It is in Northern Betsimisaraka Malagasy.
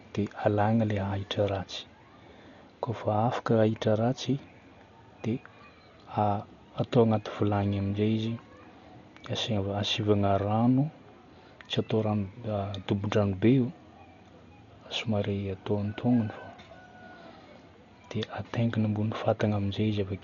dia alagna ilay ahitra ratsy. Kôfa afaka ahitra ratsy, dia atao agnaty vilagny amin'izay izy. Asiva- asivana rano. Tsy atao rano dobo-drano be io an. Somary atao antonogno. Dia ataingina ambony fatana amin'izay izy avakeo.